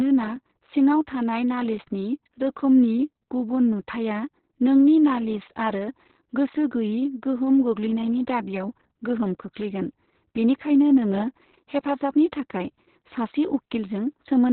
मानोना सिङाव थानाय नालिसनि रोखोमनि गुबुन नुथाया नोंनि नालिस आरो गोसो गैयै गोहोम गोग्लैनायनि दाबियाव गोहोम खोख्लैगोन, बिनिखायनो नोङो हेफाजाबनि थाखाय सासे उखिलजों सोमोनदो